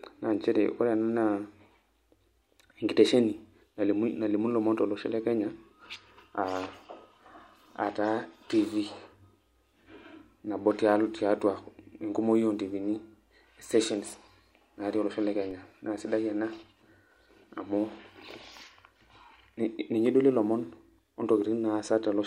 naaa nchere ore ena naa enkitesheni nalimu ilomon tolosho le kenya aa ataa tv, nabo tiatua enkumoi ontifini, stations natii oloshole kenya. Naa sidaiena amu ninye idolie ilomon ,ontokitin naatasa tolosho